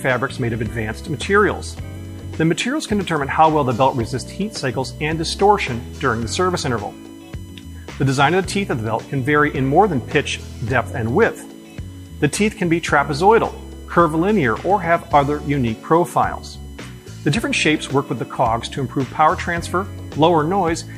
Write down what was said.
fabrics made of advanced materials. The materials can determine how well the belt resists heat cycles and distortion during the service interval. The design of the teeth of the belt can vary in more than pitch, depth, and width. The teeth can be trapezoidal, curvilinear, or have other unique profiles. The different shapes work with the cogs to improve power transfer, lower noise,